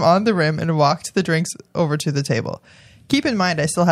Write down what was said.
on the rim and walked the drinks over to the table. Keep in mind, I still have